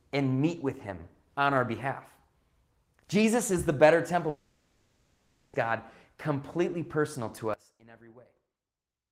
and meet with him on our behalf. Jesus is the better temple God completely personal to us in every way.